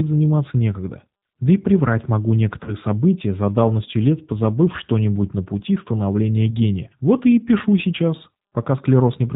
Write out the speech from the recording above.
заниматься некогда. Да и приврать могу некоторые события за давностью лет, позабыв что-нибудь на пути становления гения. Вот и пишу сейчас, пока склероз не